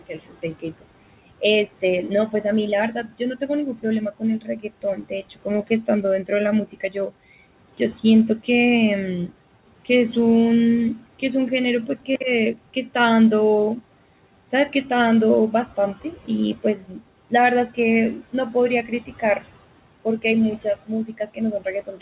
que el- del K-pop. Este, no, pues a mí la verdad, yo no tengo ningún problema con el reggaetón. De hecho, como que estando dentro de la música, yo, yo siento que, mm, que es un, que es un género, pues, que, que está dando, sabes, que está dando bastante. Y pues, la verdad es que no podría criticar, porque hay muchas músicas que no son reggaetón que